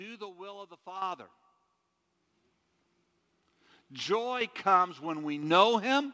the will of the Father. Joy comes when we know Him.